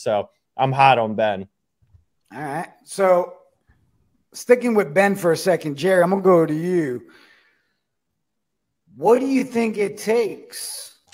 So I'm hot on Ben. All right. So sticking with Ben for a second, Jerry, I'm gonna go to you. What do you think it takes